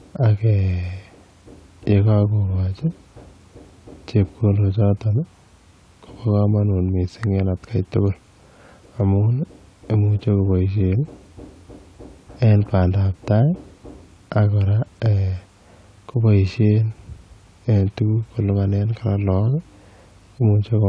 ak ee yekokokochi chepkondochoton ii kobo komonut missing en atkai tugul amun imuche koboisien en bandab tai.ak kora eeh koboisien en tuguk kolipanen kot laak, imuche